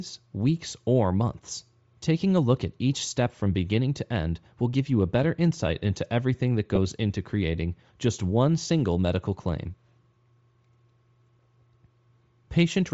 weeks, or months. Taking a look at each step from beginning to end will give you a better insight into everything that goes into creating just one single medical claim. Patient